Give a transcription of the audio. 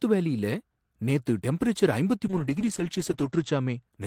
வேலியில நேத்து டெம்பரேச்சர் ஐம்பத்து மூணு டிகிரி செல்சியஸ தொட்டுருச்சாமே,